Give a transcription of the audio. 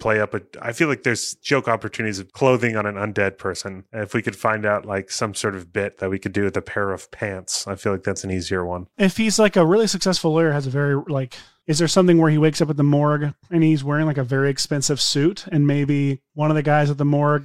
play up. But I feel like there's joke opportunities of clothing on an undead person. if we could find out like some sort of bit that we could do with a pair of pants, I feel like that's an easier one. If he's like a really successful lawyer, has a very like is there something where he wakes up at the morgue and he's wearing like a very expensive suit and maybe one of the guys at the morgue